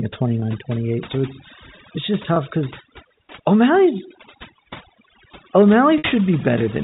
a 29-28. So it's it's just tough because O'Malley's O'Malley should be better than